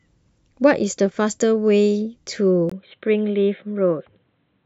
what is the fastest way to Springleaf Road